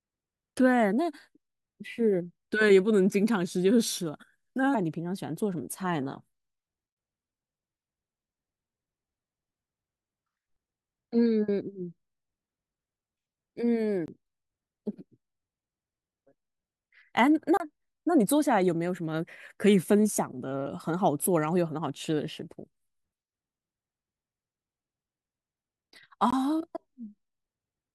对，那是对，也不能经常吃就是了。那外，你平常喜欢做什么菜呢？嗯嗯嗯，哎，那那你做下来有没有什么可以分享的很好做，然后又很好吃的食谱？啊，